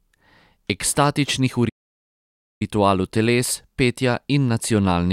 Ekstatičnih v ritualu teles, petja in nacionalnih